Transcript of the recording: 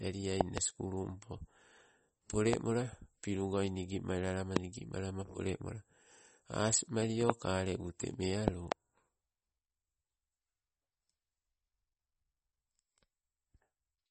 aliaina sukulumpo polemola pilugoi nigimalama nigimalama, polemola, asmalio kaleu te mealu.